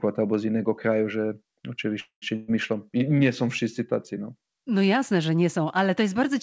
albo z innego kraju, że oczywiście nie myślą i nie są wszyscy tacy, no. No jasne, że nie są, ale to jest bardzo